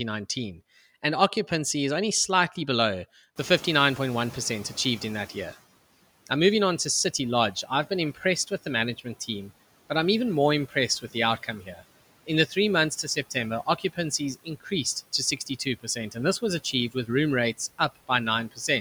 2019, and occupancy is only slightly below the 59.1% achieved in that year. Now, moving on to City Lodge, I've been impressed with the management team, but I'm even more impressed with the outcome here. In the three months to September, occupancies increased to 62%, and this was achieved with room rates up by 9%.